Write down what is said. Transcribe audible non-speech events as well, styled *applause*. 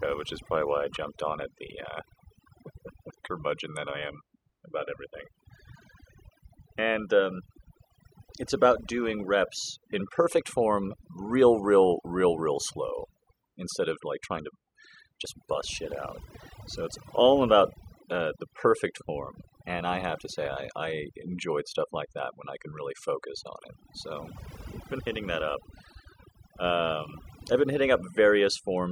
which is probably why I jumped on it. The uh, *laughs* curmudgeon that I am about everything, and um, it's about doing reps in perfect form, real, real, real, real slow instead of like trying to just bust shit out. So it's all about uh, the perfect form. And I have to say, I, I enjoyed stuff like that when I can really focus on it. So I've been hitting that up. Um, I've been hitting up various forms